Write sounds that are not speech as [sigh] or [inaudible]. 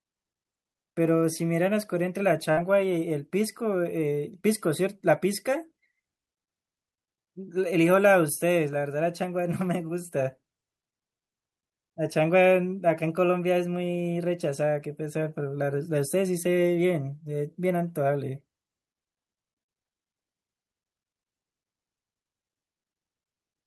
pero si miran la escoria entre la changua y el pisco, eh, pisco, ¿cierto? La pizca, elijo la de ustedes, la verdad la changua [laughs] no me gusta. La changua en- acá en Colombia es muy rechazada, qué pesar, pero la, de la de usted sí se ve bien, se ve bien antojable.